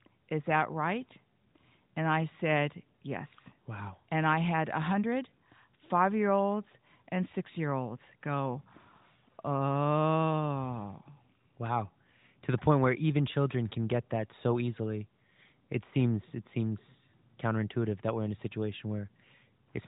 Is that right? And I said, Yes. Wow. And I had a hundred five year olds and six year olds go, Oh. Wow. To the point where even children can get that so easily. It seems it seems counterintuitive that we're in a situation where it's